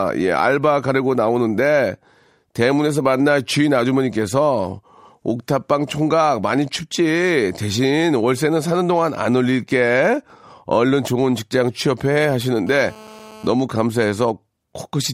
예, 알바 가려고 나오는데 대문에서 만날 주인 아주머니께서 옥탑방 총각 많이 춥지 대신 월세는 사는 동안 안 올릴게 얼른 좋은 직장 취업해 하시는데 너무 감사해서 코끝이